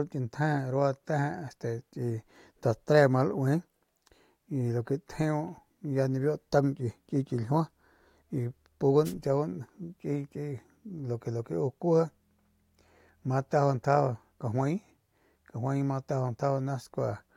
ki ntjee rua teje este ki nda tre ma laue y de lo que tjeu de biu taung kiy ki ljiua y pugan kiy kiy lu ke u kuiji ma tajau ntjajau kajuay ma tajaju njtjajau naskua